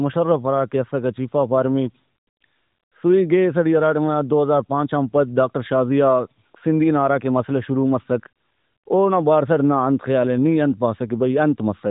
مشرف ہراکہ اسکہ chief of army سوئی گیس ٹی ہراٹائما 2005 آن پد ڈاکٹر شازیہ سندھی نا ہراکہ مسئلہ شروع مسک اونا بارسٹ نا انت خیالے نی انت پاسہ کہ بھئی انت مسک